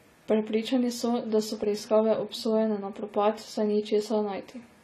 Prepričani so, da so preiskave obsojene na propad, saj ni česa najti.